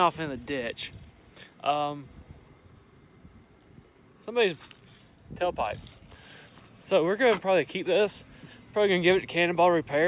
off in the ditch. Um, somebody's tailpipe. So we're gonna probably keep this, probably gonna give it to Cannonball Repair